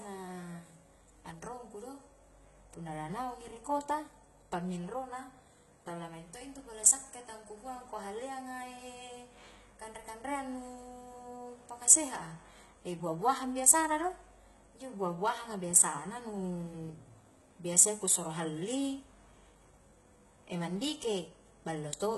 biasana, anrongku do, punna lanaungi ri kota pamminrona tala maing to intu pole sakka tangkukua angkua hallianga kanre-kanreang nu paka seha'a, buah buahan biasana do, injo buah buahan a biasana nu biasayyya ku suro halli, mandike, ballo to